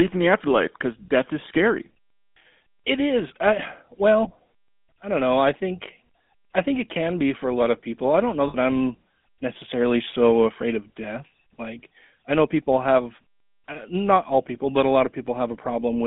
belief in the afterlife because death is scary. It is. I, well, I don't know. I think I think it can be for a lot of people. I don't know that I'm necessarily so afraid of death. Like I know people have not all people, but a lot of people have a problem